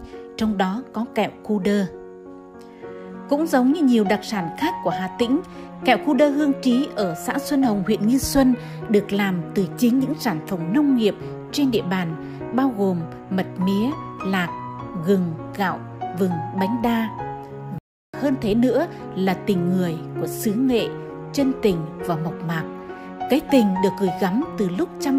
trong đó có kẹo cu đơ. Cũng giống như nhiều đặc sản khác của Hà Tĩnh, kẹo cu đơ hương trí ở xã Xuân Hồng, huyện Nghi Xuân được làm từ chính những sản phẩm nông nghiệp trên địa bàn bao gồm mật mía, lạc, gừng, gạo, vừng, bánh đa hơn thế nữa là tình người của xứ nghệ chân tình và mộc mạc cái tình được gửi gắm từ lúc chăm